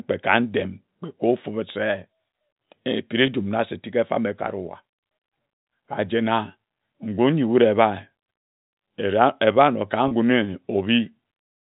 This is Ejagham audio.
kpe ka ndem kpe ke ofubid se ekid njum na se tek efab ekawa kaajena ngan nyi wud ebai era ebanor ka ngune obi